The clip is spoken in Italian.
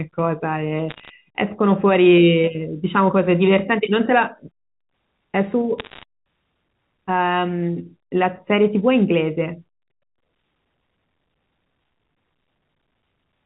cosa, e Escono fuori, diciamo, cose divertenti. Non te la... È su ehm, la serie TV inglese.